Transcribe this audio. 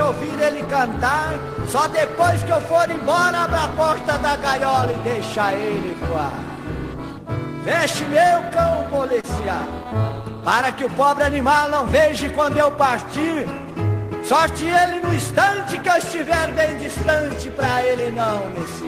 ouvir ele cantar, só depois que eu for embora abra a porta da gaiola e deixa ele voar. Veste meu cão policial, para que o pobre animal não veja quando eu partir. Sorte ele no instante que eu estiver bem distante para ele não me